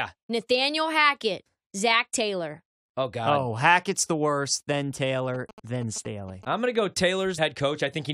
Nathaniel Hackett. Zac Taylor. Oh God. Oh, Hackett's the worst. Then Taylor. Then Staley. I'm gonna go. Taylor's head coach. I think he